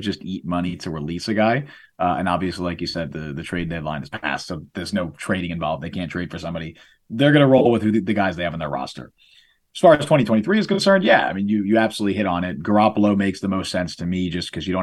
just eat money to release a guy. Uh, and obviously, like you said, the the trade deadline is passed, so there's no trading involved. They can't trade for somebody. They're going to roll with who the, the guys they have in their roster. As far as 2023 is concerned, yeah, I mean, you you absolutely hit on it. Garoppolo makes the most sense to me just because you don't